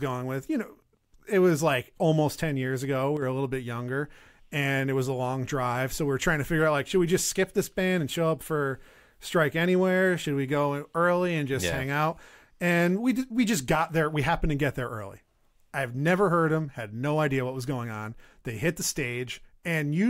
going with, you know, it was like almost 10 years ago. We were a little bit younger and it was a long drive. So we are trying to figure out like, should we just skip this band and show up for Strike Anywhere? Should we go early and just yeah. hang out? And we, we just got there. We happened to get there early. I've never heard them, had no idea what was going on. They hit the stage, and